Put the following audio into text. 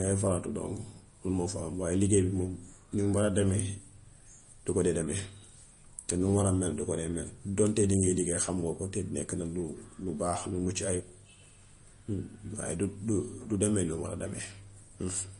daŋaay faatu doŋŋ moo fa am waaye liggéey bi moom nim daa deme du ko dee deme te num war a mel du ko dee mel donte li ñuy liggéey xamoo ko te nekk na lu baax, lu muccu ayib waaye du du du deme nam war a deme.